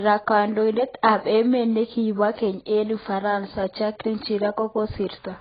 Chirac: kondoidet at emet nekibo keny eng Ufaransa Jacques Chirac kokosrto